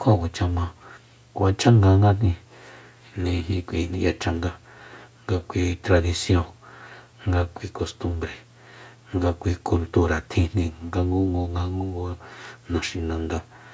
kuacha ma kuacha ngangajni nijin k'ui ni'ya changa nga kui tradision nga kui kultura tjinjni ngangungungangungu naxinanda